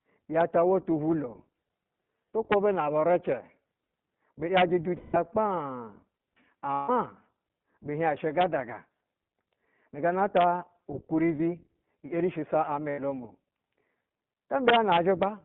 yata wa tubulo. Tu kwubɛ na burɛcɛ, bu yajɛ duciya kpaaɧ ama bi hiɛɧ shɛ gadaga. Nugana ta ukuribi yerishi nda amɛ olomu bu mbiyanɛ azhigba,